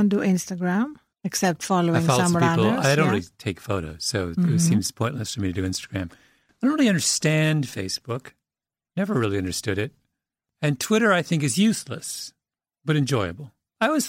do Instagram? Except following I follow some, some people. Runners, I don't yeah. really take photos, so mm-hmm. it seems pointless for me to do Instagram. I don't really understand Facebook. Never really understood it. And Twitter, I think, is useless, but enjoyable. I always